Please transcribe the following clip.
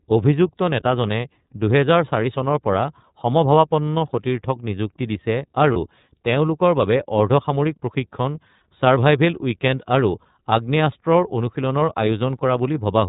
অভিযুক্ত নেতাজনে ২০০৪ চনৰ পৰা সমভাবাপন্ন সতীৰ্থক নিযুক্তি দিছে আৰু তেওঁলোকৰ বাবে অৰ্ধসামৰিক প্ৰশিক্ষণ, ছাৰভাইভেল উইকেণ্ড আৰু আগ্নেয়াস্ত্ৰৰ অনুশীলনৰ আয়োজন কৰা বুলি ভবা